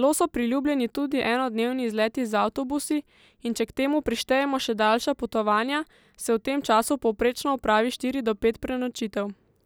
so priljubljeni tudi enodnevni izleti z avtobusi, in če k temu prištejemo še daljša potovanja, se v tem času povprečno opravi štiri do pet prenočitev.